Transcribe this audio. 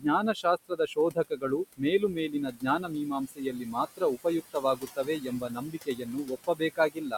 ಜ್ಞಾನಶಾಸ್ತ್ರದ ಶೋಧಕಗಳು ಮೇಲುಮೇಲಿನ ಜ್ಞಾನ ಮೀಮಾಂಸೆಯಲ್ಲಿ ಮಾತ್ರ ಉಪಯುಕ್ತವಾಗುತ್ತವೆ ಎಂಬ ನಂಬಿಕೆಯನ್ನು ಒಪ್ಪಬೇಕಾಗಿಲ್ಲ.